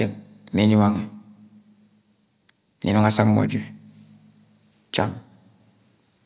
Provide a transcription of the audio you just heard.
jẹng nni nyi wangẹ, ne nọngo asang mo jẹ cham.